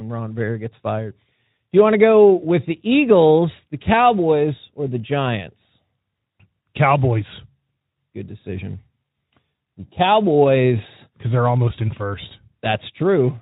when Ron Rivera gets fired. Do you want to go with the Eagles, the Cowboys, or the Giants? Cowboys. Good decision. The Cowboys, because they're almost in first. That's true.